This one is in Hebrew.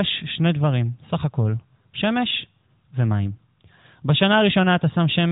דורש שני דברים, סך הכל, שמש ומים. בשנה הראשונה אתה שם